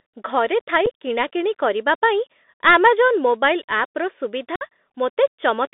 ଘରେ ଥାଇ କିଣାକିଣି କରିବାପାଇଁ, ଆମାଜନ ମୋବାଇଲ ଆପ୍‌ର ସୁବିଧା ମୋତେ